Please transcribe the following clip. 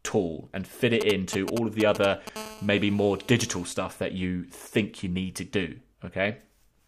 tool and fit it into all of the other, maybe more digital stuff that you think you need to do. Okay.